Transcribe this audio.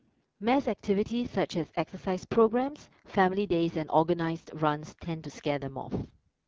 mass activities such as exercise programmes family days and organised runs tend to scare them off